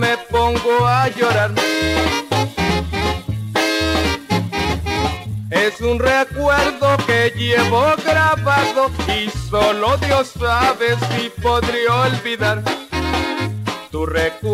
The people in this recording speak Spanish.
me pongo a llorar. Es un recuerdo que llevo grabado y solo Dios sabe si podría olvidar. Tu recuerdo